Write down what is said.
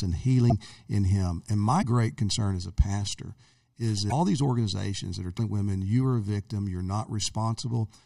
and healing in Him. And my great concern as a pastor is that all these organizations that are telling women, you are a victim, you're not responsible,